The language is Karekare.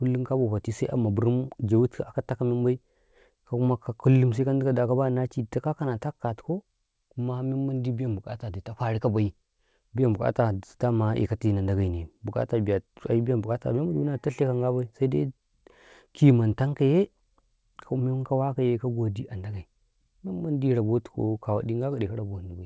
kullum ka bo fati, sai a mmaa burum zuyu kau, a kata mambayy, kai kuma kullum sai ka dukau, da ka ba naci, du kau ka tana ka tu kaatu kau, kuma men mandi biyan buka tatu kau duta faru ka yee, biyan bukatdi tau doman eh ka tau Nan dage, biyan bukata, biyan bukata men boy ga bay, sai daii ke man tan ka ye, ko mai ka wan ka yee, kan godi Ndage, men mendi raba tu ka yee, kawadi nga gadeko rabo ttini bai,